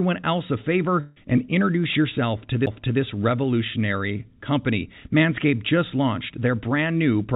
else a favor and introduce yourself to this revolutionary company. Manscaped just launched their brand new